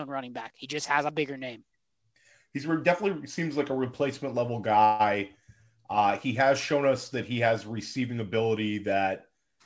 running back. He just has a bigger name. He's definitely seems like a replacement level guy uh, he has shown us that he has receiving ability that